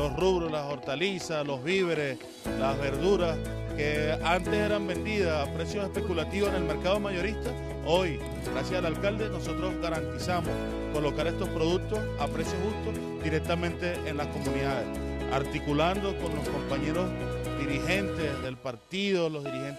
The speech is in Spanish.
los rubros, las hortalizas, los víveres, las verduras que antes eran vendidas a precios especulativos en el mercado mayorista Hoy, gracias al alcalde, nosotros garantizamos colocar estos productos a precio justos directamente en las comunidades, articulando con los compañeros dirigentes del partido, los dirigentes